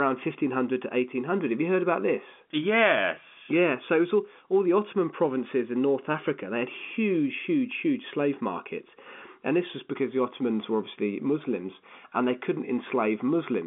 around 1500 to 1800. Have you heard about this? Yes. Yeah, so it was all, all the Ottoman provinces in North Africa. They had huge, huge, huge slave markets. And this was because the Ottomans were obviously Muslims and they couldn't enslave Muslims.